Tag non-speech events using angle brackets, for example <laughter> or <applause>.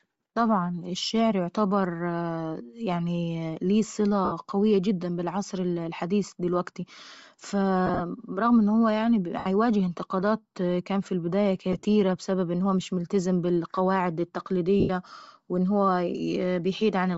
طبعا الشعر يعتبر ليه قوية جدا بالعصر الحديث دلوكتي. <hesitation> برغم ان هو كان بيواجه انتقادات كان في البداية كاتيرة بسبب انه هو مكنش ملتزم بالقواعد التقليدية وان هو بيحيد عن